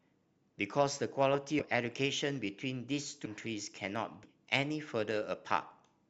because the quality education between these two countries cannot any further apart